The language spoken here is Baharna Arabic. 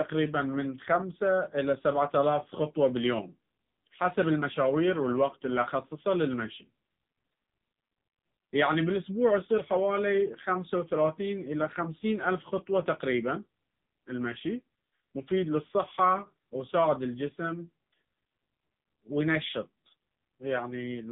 تقريبًا من 5 إلى 7 آلاف خطوة باليوم، حسب المشاوير والوقت اللي أخصصه للمشي. يعني بالأسبوع يصير حوالي 35 إلى 50 ألف خطوة. المشي مفيد للصحة ويساعد الجسم ينشط،